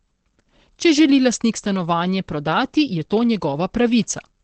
Če želi lastnik stanovanje prodati je to njegova pravica.